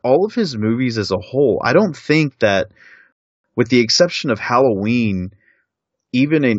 all of his movies as a whole, I don't think that with the exception of Halloween, even in,